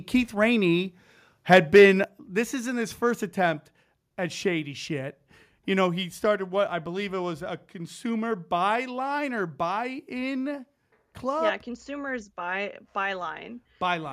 Keith Rainey had been this isn't his first attempt at shady shit. You know, he started what I believe it was a consumer buy line or buy in club. Yeah, consumers buy buy line. Buy line.